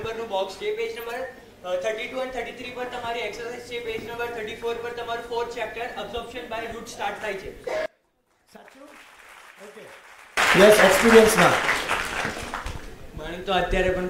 રિમેમ્બરનું box છે page number thirty two અને thirty three પર તમારી એક્સરસાઇઝ છે પેજ નંબર થર્ટી ફોર પર તમારું fourth chapter absorption by root start થાય છે સાચું ઓકે યસ એક્સપિરિયન્સમાં તો અત્યારે પણ